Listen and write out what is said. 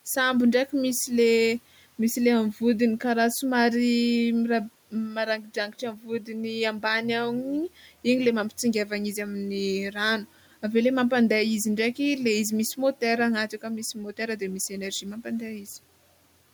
Sambo ndraiky misy le misy le amy vodiny kara somary mirab- maranidrangitry amy vodiny ambany ao igny igny le mampitsingevany izy amy ragno, aveo le mampande izy ndraiky le izy misy môtera agnaty aka misy môtera de misy enerzy mampande izy.